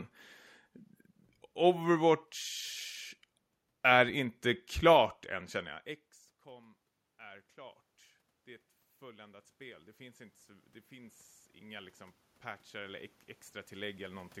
Overwatch är inte klart än känner jag. X-com är klart. Det är ett fulländat spel. Det finns inte, det finns inga liksom patchar eller extra tillägg eller någonting